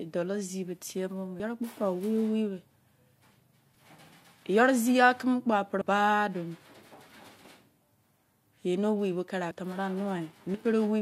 e dalor zi bo tie mu me. eyoro kpo fa, owei owei be eyoro zi ya keme kpo apere bagha done ye no owei bo kere mei tamarau nua e̠ e ke pere owei